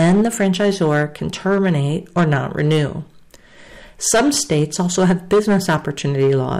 when the franchisor can terminate or not renew. Some states also have business opportunity laws,